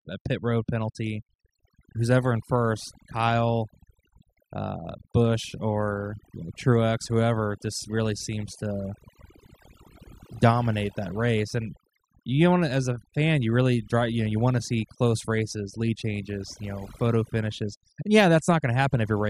a pit road penalty, who's ever in first, Kyle, uh, Busch, or you know Truex, whoever, just really seems to dominate that race and you want to, as a fan, you really drive. you know, you want to see close races, lead changes, you know, photo finishes. And yeah, that's not going to happen every